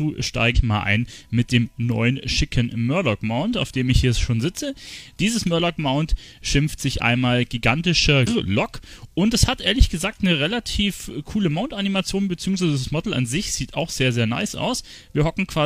steigen mal ein mit dem neuen schicken Murloc Mount, auf dem ich hier schon sitze. Dieses Murloc Mount schimpft sich einmal gigantischer Grr-Lock und es hat ehrlich gesagt eine relativ coole Mount Mount-Animation bzw. das Model an sich sieht auch sehr, sehr nice aus. Wir hocken quasi